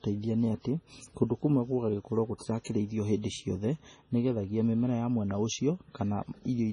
tũkĩũteithia nĩ atĩ kũndũ kũmwe gũgagĩkorwo gũtirakĩraithio hĩndĩ ciothe nĩgethagia mĩmera ya mwena ũcio kana irio